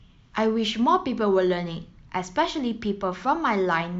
I wish more people will learn it especially people from my line